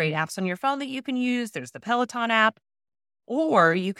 great apps on your phone that you can use, there's the Peloton app. Or you